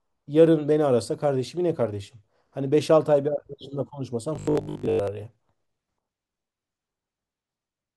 Yarın beni arasa kardeşim yine kardeşim. Hani beş altı ay bir arkadaşımla konuşmasam soğukluk girer araya.